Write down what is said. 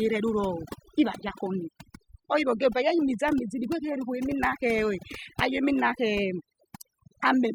rire ruror irayakhoneh owowe or geh var irighor ekhe rue emi nakhe attack eminakhe amebo.